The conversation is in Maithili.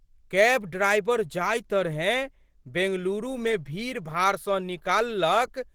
कैब ड्राइवर जाहि तरहेँ बेंगलुरुमे भीड़ भाड़सँ निकलल